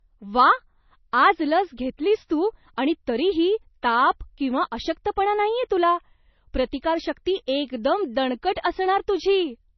व्वा! आज लस घेतलीस तू, आणि तरीही ताप किंवा अशक्तपणा नाहीये तुला. प्रतिकारशक्ती एकदम दणकट असणार तुझी!